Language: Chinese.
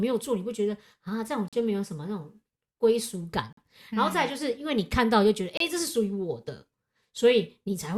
没有做，你会觉得啊，这样我就没有什么那种归属感。然后再就是因为你看到就觉得，哎，这是属于我的。所以你才